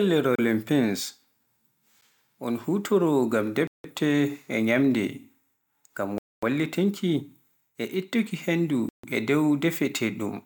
Rolling pins un huutoroo ngam defde e ñamminde ngam wallitinki e ittuki henndu e dow defetee ɗum.